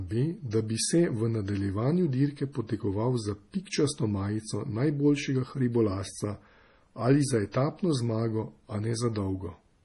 B, da bi se v nadaljevanju dirke potegoval za pikčasto majico najboljšega hribolazca ali za etapno zmago, a ne za dolgo.